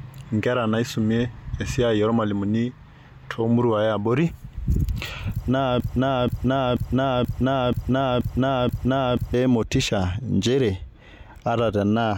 inkera naisumie esiai ormwalimuni tomurua eabori naa motisha nchere atatenaa